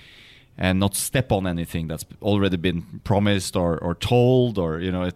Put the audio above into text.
and not step on anything that's already been promised or, or told or you know if